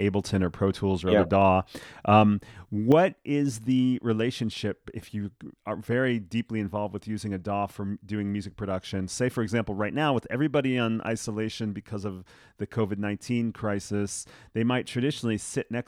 Ableton or Pro Tools or yeah. other DAW. Um, what is the relationship if you are very deeply involved with using a DAW for doing music production? Say, for example, right now with everybody on isolation because of the COVID 19 crisis, they might traditionally sit next